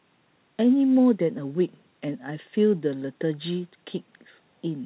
any more than a week and I feel the lethargy kick in